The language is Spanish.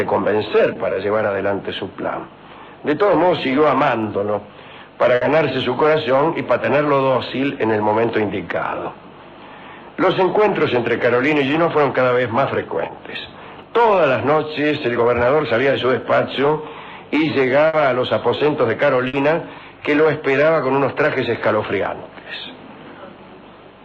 de convencer para llevar adelante su plan. De todos modos siguió amándolo para ganarse su corazón y para tenerlo dócil en el momento indicado. Los encuentros entre Carolina y Gino fueron cada vez más frecuentes. Todas las noches el gobernador salía de su despacho y llegaba a los aposentos de Carolina, que lo esperaba con unos trajes escalofriantes.